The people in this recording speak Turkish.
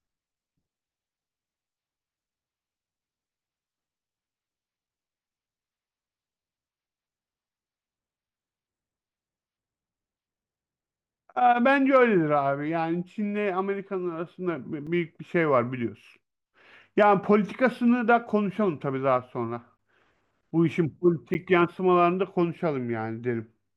Ee, Bence öyledir abi. Yani Çin'le Amerika'nın arasında bi- büyük bir şey var biliyorsun. Yani politikasını da konuşalım tabii daha sonra. Bu işin politik yansımalarını da konuşalım yani derim.